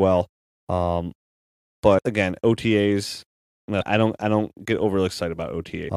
well. Um, but again, OTAs, uh, I don't, I don't get overly excited about OTAs.